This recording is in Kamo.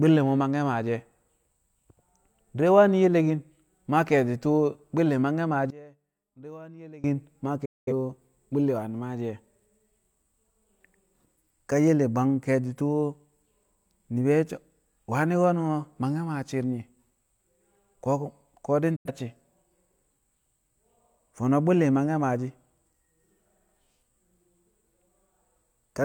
bu̱lle̱ mo̱ mangke̱ maashi̱ e̱, di̱re̱ wani̱ yelekin maa ke̱e̱shi̱ tu̱u̱ bwi̱lli̱ mangke̱ maashi̱ e̱ di̱re̱ wani̱ yelekin maa tu̱u̱ bwi̱lli̱ wani maashi̱ e̱ ka yele bwang ke̱e̱shi̱ tu̱u̱ ni̱bị yang ye̱shi̱ so̱ wani̱ kuwo mangke̱ maa shi̱i̱r nyi ko̱ ko̱ di̱ tacci̱ fo̱no̱ bwi̱lli̱ mangke̱ maashi̱ ka